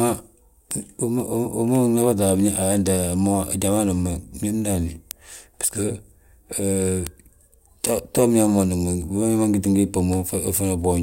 Wima. wima unhabata a hetel jamano mo, gñόb ndaani. Ta biñaŋ bimooni ma gima biñaŋ ngiisti bommu, ge fana boonji